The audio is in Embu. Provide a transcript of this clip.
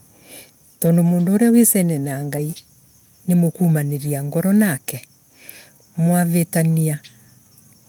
wisene na ngai ni mukumaniriria ngoro nake mwaretania